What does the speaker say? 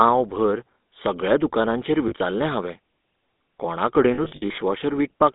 गांवभर सगळ्या दुकानांचेर विचारले हांवें, कोणाकडेनूच डिशवॉशर विकपाक